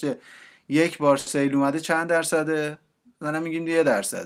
یک بار سیل اومده چند درصده مثلا میگیم یه درصده